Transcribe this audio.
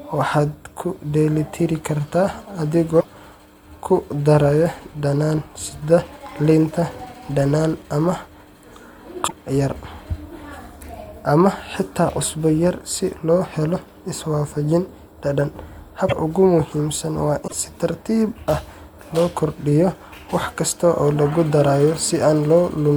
waxaad ku dheellitiri kartaa adigoo ku daraya dhanaan sida liin dhanaan ama yar, ama xitaa cusbo yar si loo helo iswaafajin dhadhan. Habka ugu muhiimsan waa si tartiib ah loo kordhiyo wax kasta oo lagu darayo si aan loo lumin